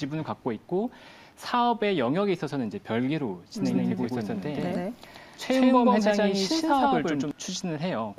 지분을 갖고 있고 사업의 영역에 있어서는 이제 별개로 진행이 음. 되고 있었는데 네. 최윤범 회장이 신사업을 좀 추진을 해요.